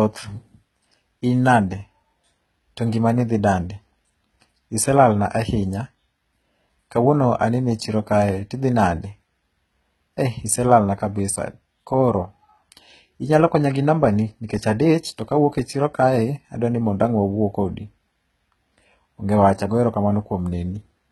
in nade, to ngimani dhi nade? Ise lalana ahinya. Kawuono aneni e chiro kae, tidhi nade? Ee, iselalna kabisa. Koro, inyalo konya kod namba ni nikech adich tokawuok e chiro kae, tadwa mondo ang' wawuo kodi. Onge wach, agoyo erokamano kuom neni.